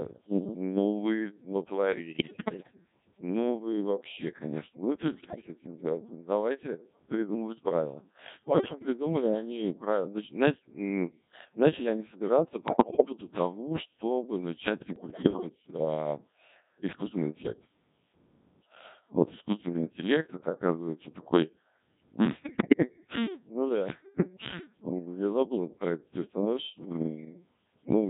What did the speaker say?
угу. ну вы натворили. Ну вы вообще, конечно. Ну что теперь с этим делать будем? Давайте придумывать правила. В общем, придумали они, начали они собираться по поводу того, чтобы начать регулировать а, искусственный интеллект. Вот, искусственный интеллект, это оказывается такой... Ну да. Я забыл про этот персонаж. Эм, ну,